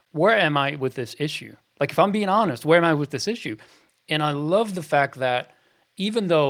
where am I with this issue? Like, if I'm being honest, where am I with this issue? And I love the fact that even though